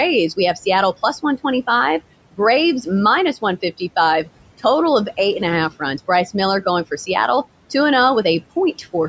Braves. We have Seattle plus 125, Braves minus 155 total of eight and a half runs. Bryce Miller going for Seattle, 2 0 with a 0.47